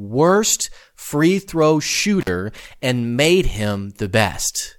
worst free throw shooter and made him the best.